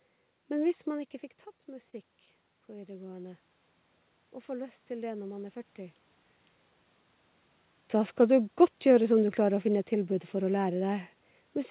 Men hvis man ikke fikk tatt musikk på videregående, og får lyst til det når man er førti, da skal det godt gjøres om du klarer å finne et tilbud for å lære deg